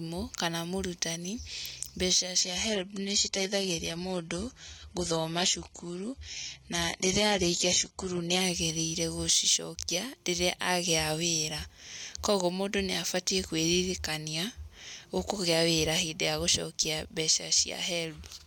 kana mũrutani. Mbeca cia HELB nĩ citeithagĩrĩria mũndũ gũthoma cukuru, na rĩrĩa arĩkia cukuru nĩ agĩrĩire gũcicokia, rĩrĩa agĩa wĩra. Kwoguo mũndũ nĩ abatiĩ kwĩririkania ũkũgĩa wĩra hĩndĩ ya gũcokia mbeca cia HELB.